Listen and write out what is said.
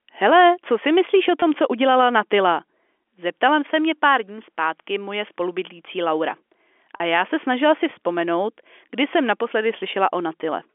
Hele, co si myslíš o tom, co udělala Natila? Zeptala se mě pár dní zpátky moje spolubydlící Laura. A já se snažila si vzpomenout, kdy jsem naposledy slyšela o Natile.